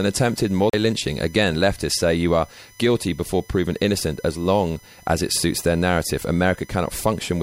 an attempted modern lynching. Again, leftists say you are guilty before proven innocent as long as it suits their narrative. America cannot function